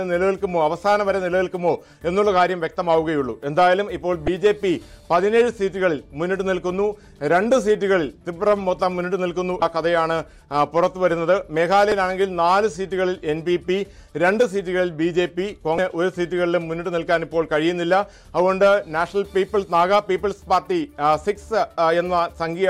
നിലനിൽക്കുമോ അവസാനം വരെ നിലനിൽക്കുമോ എന്നുള്ള കാര്യം വ്യക്തമാവുകയുള്ളൂ എന്തായാലും ഇപ്പോൾ ബി ജെ പി പതിനേഴ് സീറ്റുകളിൽ മുന്നിട്ട് നിൽക്കുന്നു രണ്ട് സീറ്റുകളിൽ ത്രിപുരം മൊത്തം മുന്നിട്ട് നിൽക്കുന്നു കഥയാണ് പുറത്തു വരുന്നത് മേഘാലയയിലാണെങ്കിൽ നാല് സീറ്റുകളിൽ എൻ പി പി രണ്ട് സീറ്റുകളിൽ ബി ജെ പി കോൺഗ്രസിന് ഒരു സീറ്റുകളിലും മുന്നിട്ട് നിൽക്കാൻ ഇപ്പോൾ കഴിയുന്നില്ല അതുകൊണ്ട് national people's Naga people's party party six എന്ന